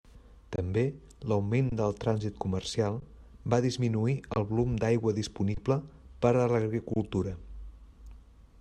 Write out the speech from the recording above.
També, l'augment del trànsit comercial va disminuir el volum d'aigua disponible per a l'agricultura.